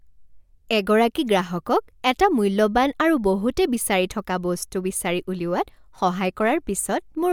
এগৰাকী গ্ৰাহকক এটা মূল্যৱান আৰু বহুতে বিচাৰি থকা বস্তু বিচাৰি উলিওৱাত সহায় কৰাৰ পিছত মোৰ